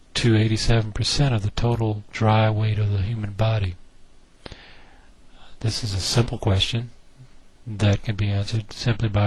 to 87% of the total dry weight of the human body? This is a simple question that can be answered simply by